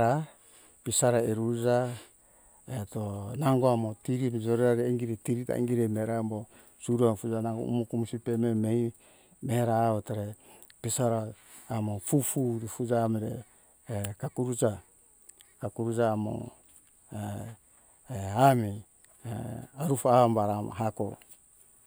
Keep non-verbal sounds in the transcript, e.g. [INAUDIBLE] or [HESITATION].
pisara eruza eto nango amo tiri ujore ingire tiri ta ingire nere ambo suro ofeamo umo kumusi pememei merau tore pisara amo fufu fu da amore e kakuza kakuza amo [HESITATION] ami [HESITATION] arufa ambara mo hako